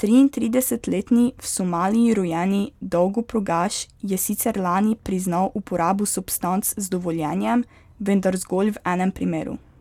Triintridesetletni v Somaliji rojeni dolgoprogaš je sicer lani priznal uporabo substanc z dovoljenjem, vendar zgolj v enem primeru.